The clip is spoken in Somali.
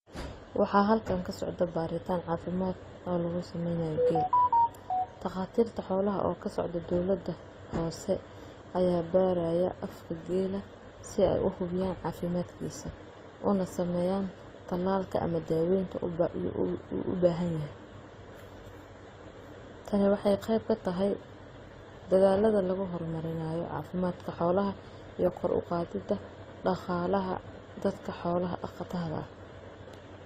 Waxa halkan kasocdo baritan cafimad oo lugusameynayo geel daqatir xolaha oo kasocdo dowlada hoose aya baraya afka gel si ey uhubiyan talaka ama dawoyinka uu ubahanyahy tani wexey qeyb kataahy dadalada luguhormarinaye cafimad xolaha iyo koor uqadida daqalaha dadka xollo daqatada ah.